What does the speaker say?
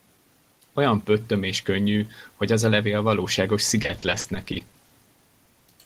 Olyan, pöttöm és könnyű, hogy az a levél valóságos sziget lesz neki.